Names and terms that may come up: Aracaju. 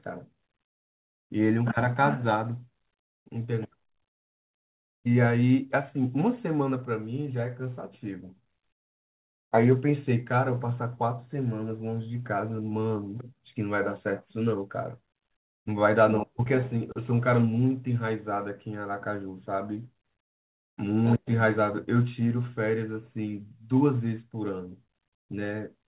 cara. E ele é um cara casado, E aí, assim, uma semana pra mim já é cansativo. Aí eu pensei, cara, eu passar quatro semanas longe de casa, mano, acho que não vai dar certo isso não, cara. Não vai dar não, porque assim, eu sou um cara muito enraizado aqui em Aracaju, sabe? Muito enraizado. Eu tiro férias, assim, duas vezes por ano, né?